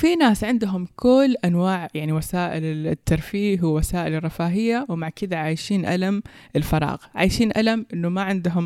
وفي ناس عندهم كل أنواع يعني وسائل الترفيه ووسائل الرفاهية ومع كذا عايشين ألم الفراغ عايشين ألم أنه ما عندهم